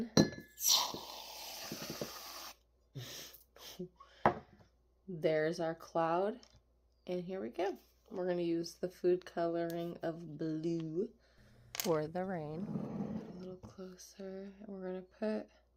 there's our cloud. And here we go. We're going to use the food coloring of blue for the rain. a little closer. And we're going to put